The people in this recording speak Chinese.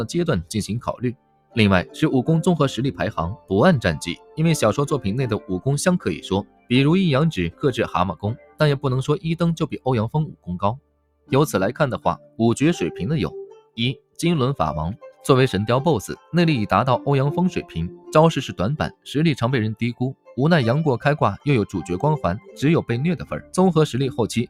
的阶段进行考虑。另外是武功综合实力排行，不按战绩，因为小说作品内的武功相可以说，比如一阳指克制蛤蟆功。但也不能说一灯就比欧阳锋武功高。由此来看的话，五绝水平的有：一、金轮法王，作为神雕 BOSS，内力已达到欧阳锋水平，招式是短板，实力常被人低估。无奈杨过开挂又有主角光环，只有被虐的份儿。综合实力后期